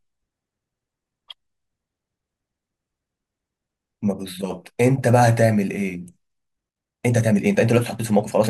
ما بالظبط انت بقى هتعمل ايه انت هتعمل ايه انت انت دلوقتي اتحطيت في موقف خلاص